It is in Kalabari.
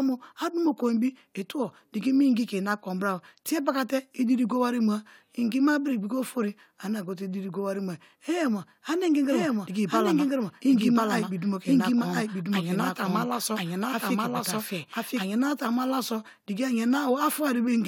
mo itubo diki mo inji ke ina kon bra-o tie paka te idiri go wari mu-a, ingi ma abira ighigi ofo ane a gote diri go wari mu-a eh-mo ane ingeri mo diki balama ingi ma a ibi dumo ke ina kom, ayanara te a mu ala so a fiye ke ipirite afiye, ayana-a te a mu ala bo diki ayana-o afibari be